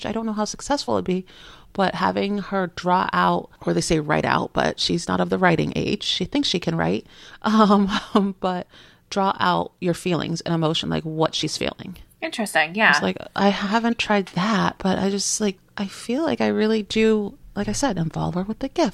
I don't know how successful it'd be, but having her draw out, or they say write out, but she's not of the writing age. She thinks she can write, um, but draw out your feelings and emotion, like what she's feeling. Interesting. Yeah. I like, I haven't tried that, but I just like, I feel like I really do, like I said, involve her with the gifts